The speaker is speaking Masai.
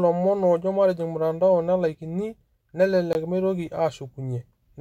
lomon ojoo matijing'mtandao nelaikini, nelelek meitoki ashukunye,